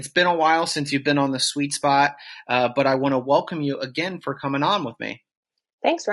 been a while since you've been on the sweet spot, uh, but I want to welcome you again for coming on with me. Thanks,